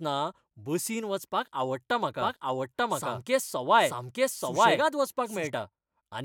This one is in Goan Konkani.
बसीन वचपाक आवडटा म्हाका. सामकें सवाय, सुशेगाद वचपाक मेळटा आनी